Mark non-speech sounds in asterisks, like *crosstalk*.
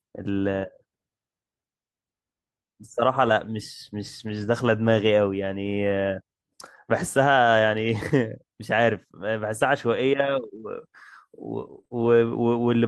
ال- الصراحه لا مش مش مش داخله دماغي قوي يعني آه، بحسها يعني *laughs* مش عارف بحسها عشوائيه و... و... و... واللي